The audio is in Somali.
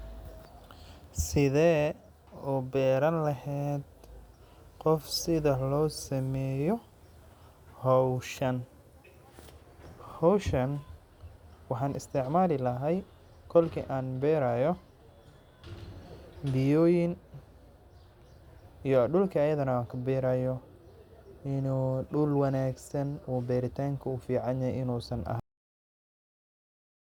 Sidhe u baari lahed qof sida howshan loo sameyo ,howshan waxan isticmali lahay kolka an berayo ,biyoyin iyo dhulka an kaberayo inu dhul fican